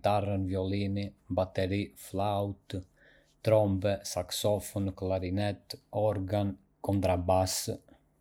gitarë, violinë, bateri, flaut, trompë, saksofon, klarinet, organ dhe kontrabass. Çdo njëri nga këto instrumente ka një tingull unik dhe përdoret në zhanre të ndryshme muzikore.